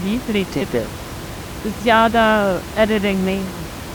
ہی ریٹیبل زیادہ ایڈیٹنگ نہیں ہم